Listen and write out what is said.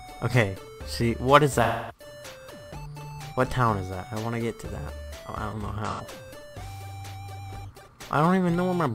okay, see, what is that? What town is that? I want to get to that. Oh, I don't know how. I don't even know where my